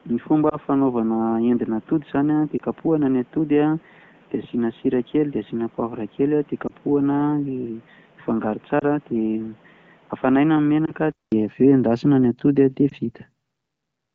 Ny fomba fanaovana ny endin'atody zany de kapohana ny atody de asina sira kely de asina poivra kely de kapohana de afangaro tsara de afanaina ny menaka de aveo endasina ny atody a de vita.